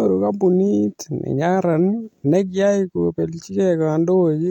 kampunit nyeranee ne kiyai kobechigei kandoik